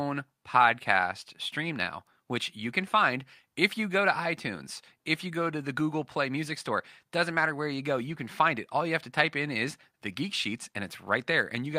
own podcast stream now which you can find if you go to iTunes, if you go to the Google Play Music Store, doesn't matter where you go, you can find it. All you have to type in is the Geek Sheets, and it's right there. And you